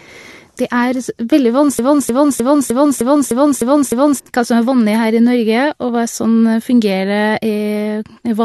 Det er s veldig vanskelig, hva som er vanlig her i Norge, og hva som fungerer i er